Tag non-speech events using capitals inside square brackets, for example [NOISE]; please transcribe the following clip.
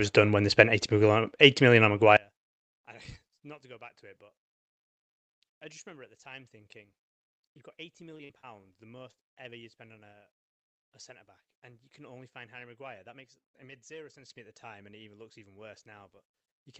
was done when they spent 80 million, 80 million on Maguire. I, [LAUGHS] not to go back to it, but I just remember at the time thinking, you've got 80 million pounds, the most ever you spend on a a centre back, and you can only find Harry Maguire. That makes it made zero sense to me at the time, and it even looks even worse now. But you can't go